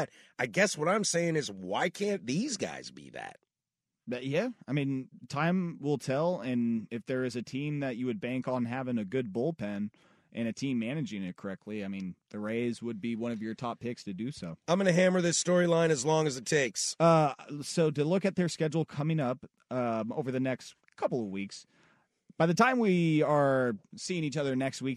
I guess what I'm saying is, why can't these guys be that? That, yeah, I mean, time will tell. And if there is a team that you would bank on having a good bullpen and a team managing it correctly, I mean, the Rays would be one of your top picks to do so. I'm going to hammer this storyline as long as it takes. Uh, so, to look at their schedule coming up um, over the next couple of weeks, by the time we are seeing each other next week,